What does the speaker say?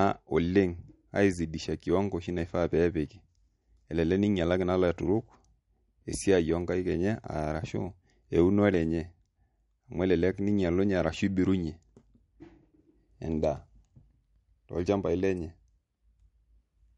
oleng aisidiashaki oleng kiwango oshi naifaa peepiki, elelek naingialaki naa ilaturok esiai oo nkaik enye, ashu eunore enye, amu elelek ibirunye edaa toolchampai lenye.